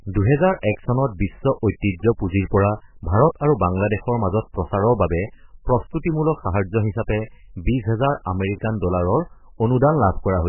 ২০০১ চনত বিশ্ব ঐতিহ্য পুঁজিৰ পৰা ভাৰত আৰু বাংলাদেশৰ মাজত প্ৰচাৰৰ বাবে প্ৰস্তুতিমূলক সাহায্য হিচাপে ২০ হাজাৰ আমেৰিকান ডলাৰৰ অনুদান লাভ কৰা